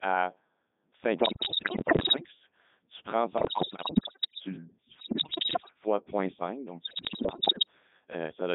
à 50 de ton max, tu prends 160, tu le multiplies fois 0.5, donc tu le divises en deux, euh, ça donne